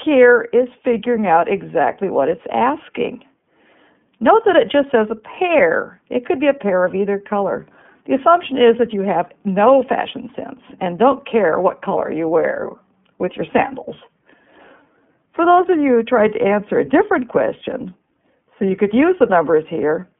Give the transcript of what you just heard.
here is figuring out exactly what it's asking. Note that it just says a pair. It could be a pair of either color. The assumption is that you have no fashion sense and don't care what color you wear with your sandals. For those of you who tried to answer a different question, so you could use the numbers here,